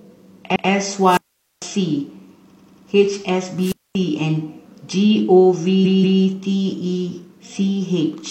S C H S B C and G O V T E C H